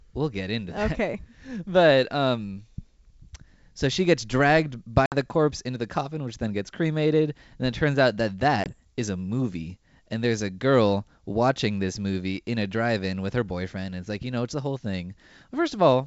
we'll get into that okay but um so she gets dragged by the corpse into the coffin, which then gets cremated. And it turns out that that is a movie. And there's a girl watching this movie in a drive in with her boyfriend. And it's like, you know, it's the whole thing. First of all,